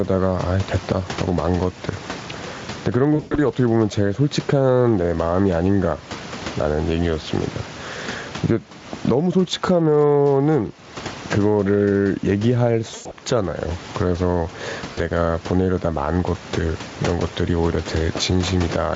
보내려다가 아 됐다 하고 만 것들. 근데 그런 것들이 어떻게 보면 제일 솔직한 내 마음이 아닌가라는 얘기였습니다. 이게 너무 솔직하면은 그거를 얘기할 수 없잖아요. 그래서 내가 보내려다 만 것들 이런 것들이 오히려 제 진심이다